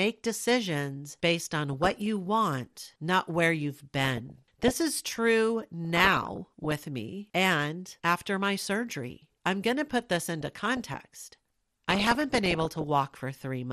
make decisions based on what you want, not where you've been. This is true now with me and after my surgery. I'm going to put this into context. I haven't been able to walk for three